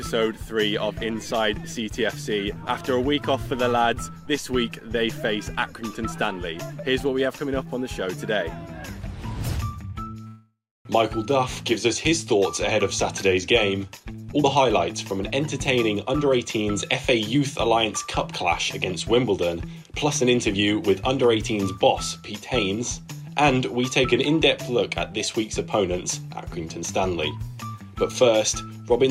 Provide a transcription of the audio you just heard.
episode three of Inside CTFC. After a week off for the lads, this week they face Accrington Stanley. Here's what we have coming up on the show today. Michael Duff gives us his thoughts ahead of Saturday's game. All the highlights from an entertaining under 18s FA Youth Alliance Cup clash against Wimbledon, plus an interview with under 18s boss Pete Haynes, and we take an in depth look at this week's opponents, Accrington Stanley. But first, Robin's